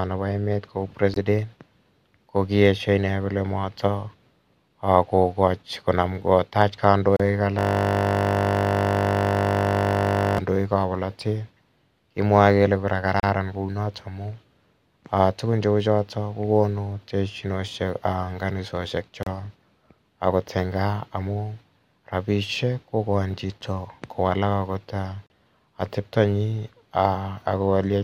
nepo emet kou president ko kiesha ine kole matakokachi konam kotach kandoik alake kandoik ap polotet. Kimwa kora kole kararan kou notok amun tugun cheu chotok ko konu terchinoshek eng' kanisoshek chok akot eng' gaa amun rapishek ko kachin chito kowalak atepta nyi agot ole yaitai